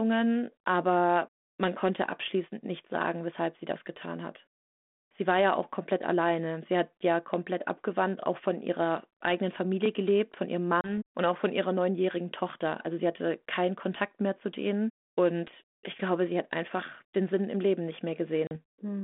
Ermittlungen, aber man konnte abschließend nicht sagen, weshalb sie das getan hat. Sie war ja auch komplett alleine. Sie hat ja komplett abgewandt, auch von ihrer eigenen Familie gelebt, von ihrem Mann und auch von ihrer neunjährigen Tochter. Also sie hatte keinen Kontakt mehr zu denen. Und ich glaube, sie hat einfach den Sinn im Leben nicht mehr gesehen. Hm.